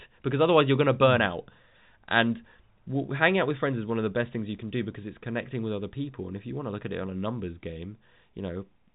because otherwise you're going to burn out. And well, hang out with friends is one of the best things you can do because it's connecting with other people. And if you want to look at it on a numbers game, you know,